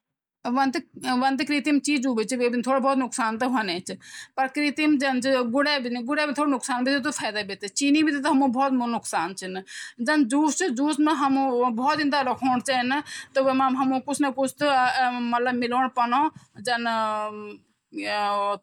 सूति कमीज़ बड़ोंड़ो ते कपास ते धागों माँ बदल्दन। करघा पर लम्बाई हिसाब से धागा और क्रासवाइज़ धागूँ ते आपस